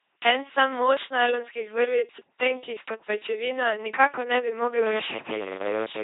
En sam mož najlonskih vrvic, tenkih kot pajčevina, nikakor ne bi mogel rešiti iz zibajočih